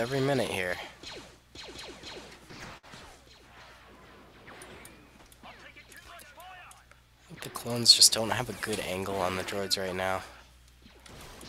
every minute here. Talons just don't have a good angle on the droids right now.